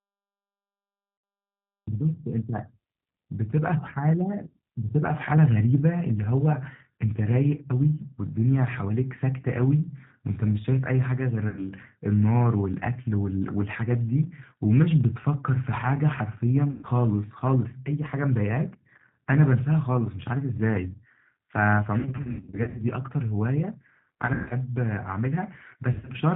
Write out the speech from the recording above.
بالظبط انت بتبقى في حالة بتبقى في حالة غريبة اللي هو انت رايق قوي والدنيا حواليك ساكتة قوي وانت مش شايف اي حاجة غير ال- النار والاكل وال- والحاجات دي ومش بتفكر في حاجة حرفيا خالص خالص اي حاجة مضايقاك انا بنساها خالص مش عارف ازاي ف... فممكن بجد دي اكتر هواية انا بحب اعملها بس بشرط